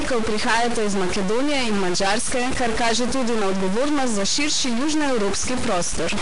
prihajata iz Makedonije in Madžarske, kar kaže tudi na odgovornost za širši južnoevropski prostor.